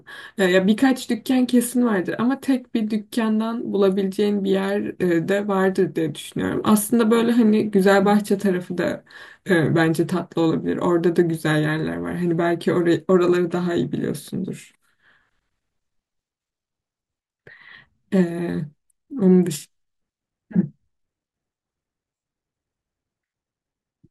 E, ya birkaç dükkan kesin vardır ama tek bir dükkandan bulabileceğin bir yer e, de vardır diye düşünüyorum. Aslında böyle hani Güzelbahçe tarafı da e, bence tatlı olabilir. Orada da güzel yerler var. Hani belki orayı, oraları daha iyi biliyorsundur. E, onun dışında.